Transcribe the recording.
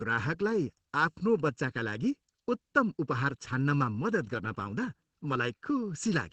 ग्राहकलाई आफ्नो बच्चाका लागि उत्तम उपहार छान्नमा मदत गर्न पाउँदा मलाई खुसी लाग्यो।